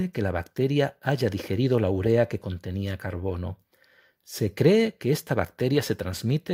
que la bacteria haya digerido la urea que contenía carbono. Se cree que esta bacteria se transmite